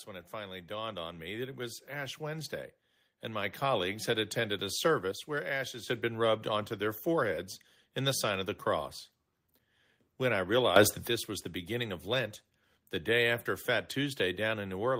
when it finally dawned on me that it was Ash Wednesday, and my colleagues had attended a service where ashes had been rubbed onto their foreheads in the sign of the cross. When I realized that this was the beginning of Lent, the day after Fat Tuesday down in New